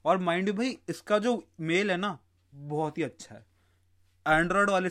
और माइंड भाई इसका जो मेल है ना बहुत ही अच्छा है एंड्रॉयड वाले